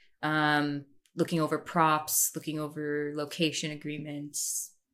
um, looking over props, looking over location agreements.